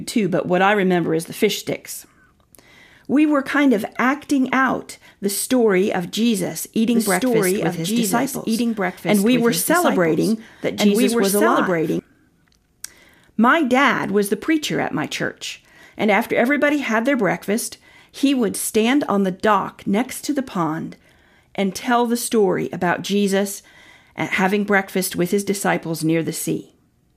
too, but what I remember is the fish sticks. We were kind of acting out the story of Jesus eating breakfast with his disciples, and we were celebrating that Jesus was alive. My dad was the preacher at my church, and after everybody had their breakfast, he would stand on the dock next to the pond and tell the story about Jesus uh, having breakfast with his disciples near the sea.